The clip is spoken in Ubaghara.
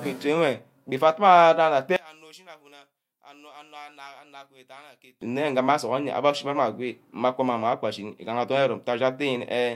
enwe before atteh onor shina guna anor anor good idagha ke nne ageh ma sugi enwe abba ashin ma amin agwe, mma aguma ake ashin igaha adorn ero-rome atteh yere eh